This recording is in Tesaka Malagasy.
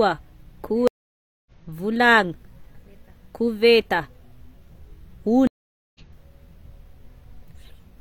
koera, volany, koveta, ondriky,